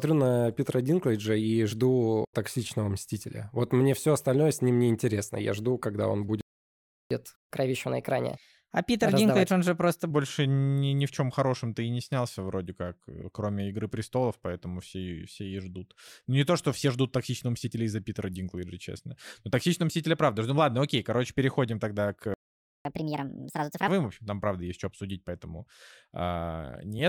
на Питера Динклейджа и жду «Токсичного мстителя». Вот мне все остальное с ним не интересно. Я жду, когда он будет кровищу на экране. А Питер раздавать. Динклэйдж, он же просто больше ни, ни в чем хорошем-то и не снялся вроде как, кроме «Игры престолов», поэтому все, все и ждут. Ну, не то, что все ждут «Токсичного мстителя» из-за Питера Динклэйджа, честно. Но «Токсичного мстителя» правда ждут. Ну, ладно, окей, короче, переходим тогда к премьерам сразу цифровым. В общем, там, правда, есть что обсудить, поэтому а, не